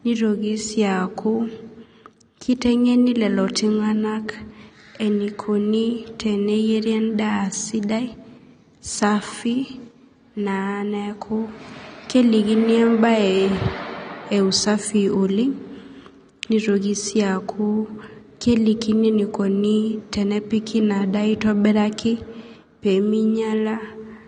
nitoki siaku kitengeni lolotunganak teneyieru endaa sidai safi na neaku kelikini embae oleng nitoki si aku kelikini enikuni tenepiki inadaa esidai aitobiraki pemeinyala